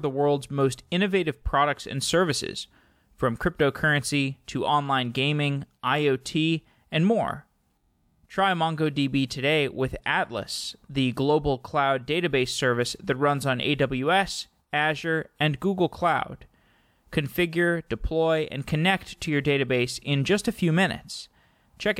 the world's most innovative products and services, from cryptocurrency to online gaming, IoT, and more. Try MongoDB today with Atlas, the global cloud database service that runs on AWS, Azure, and Google Cloud. Configure, deploy, and connect to your database in just a few minutes. Check